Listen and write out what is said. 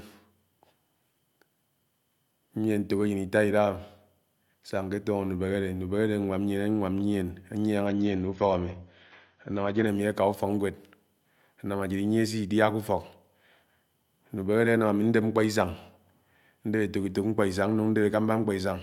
Nyiè nto ajén itá idáhá sa ketóngò nubóhé adé nubèhè adè anwám nyieñ, anwám nyien, ànyángá nyien ñe ùfọk ami. anam ajén ami aka ùfọ́knwéd, anam ajid inyie se idià ké ùfọ́k nubèhè adé anám emi ndép mupóisána, ndép etóetók mkpósáng nung, ndep ekamba mkprisáng